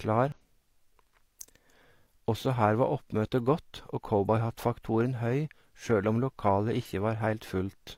Også her var oppmøtet godt og cowboyhattfaktoren høy sjølv om lokalet ikkje var heilt fullt.